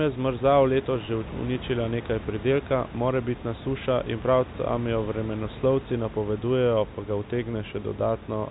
je zmrzal letos že uničila nekaj pridelka, morebitna suša, in prav tam jo vremenoslovci napovedujejo, pa ga utegne še dodatno